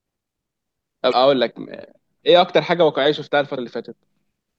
طب اقول لك آه، ايه اكتر حاجه واقعيه شفتها الفتره اللي فاتت